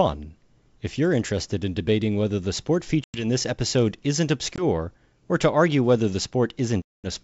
fun. If you're interested in debating whether the sport featured this episode isn't obscure, or to argue whether the sport isn't a